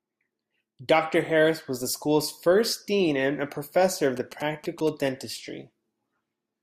Doctor Harris was the school's first dean and a professor of practical dentistry.